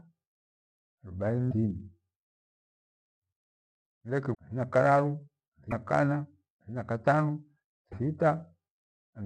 arubaini Hamsini, nileke hamsini na kararu, hamsini na kana, hamsini na kutana, hamsini sita,